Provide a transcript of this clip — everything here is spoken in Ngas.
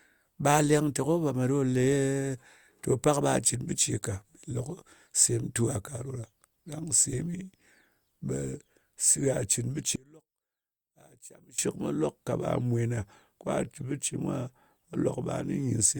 Ɓa leng te, ko me ɗo lēēē. To, pak ɓa cɨn bɨ ce ka. Bi le ko sem tu gha ka ɗo ɗa. Ɗang semi, gha cɨn bɨ ce lok. Gha cam shɨk mwa lok. Ka ɓa mwèn a? Kwa cɨ bɨ ce mwa, ɓe lok ɓa ni nyin sem